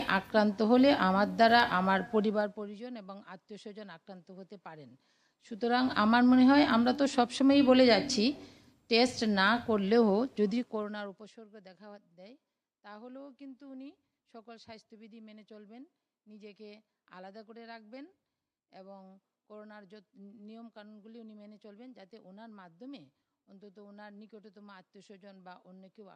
আক্রান্ত হলে আমার দ্বারা আমার পরিবার পরিজন এবং আত্মীয় স্বজন আক্রান্ত হতে পারেন সুতরাং আমার মনে হয় আমরা তো সবসময়ই বলে যাচ্ছি টেস্ট না করলেও যদি করোনার উপসর্গ দেখা দেয় তাহলেও কিন্তু উনি সকল স্বাস্থ্যবিধি মেনে চলবেন নিজেকে আলাদা করে রাখবেন এবং করোনার যত নিয়মকানুনগুলি উনি মেনে চলবেন যাতে ওনার মাধ্যমে অন্তত ওনার নিকটতম আত্মীয়স্বজন বা অন্য কেউ